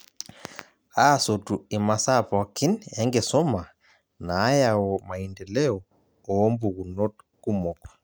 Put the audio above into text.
Aaasotu imasaa pookin enkisuma nayaau maendeleo oompukunot kumok.